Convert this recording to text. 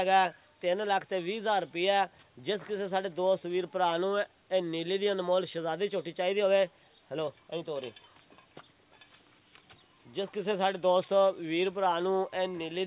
ਹੈਗਾ 3 ਲੱਖ ਤੇ 20000 ਰੁਪਿਆ ਜਿਸ ਕਿਸੇ ਸਾਡੇ ਦੋਸਤ ਵੀਰ ਭਰਾ ਨੂੰ ਇਹ ਨੀਲੇ ਦੀ ਅਨਮੋਲ ਸ਼ਹਜ਼ਾਦੀ ਝੋਟੀ ਚਾਹੀਦੀ ਹੋਵੇ ਹਲੋ ਐਂ ਤੋਰੇ ਜਿਸ ਕਿਸੇ ਸਾਡੇ ਦੋਸਤ ਵੀਰ ਭਰਾ ਨੂੰ ਇਹ ਨੀਲੇ